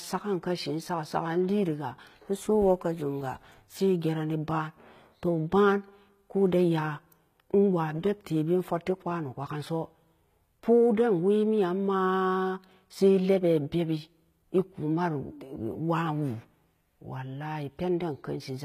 saggan kashin insagga sagga enliriga enso wog kajumga sai gerani ba'an to ba'an ko deya enwa bebtebe enfotti kwano nwagganso poolen wemiyan-maa sai elebe bebi eku maro wa'an wu wallahi penden kenshi